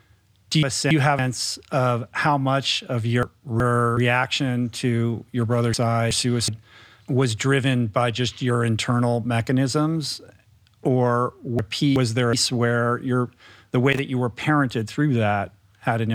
do you have a sense of how much of your reaction to your brother's suicide was driven by just your internal mechanisms or was there a piece where your the way that you were parented through that had an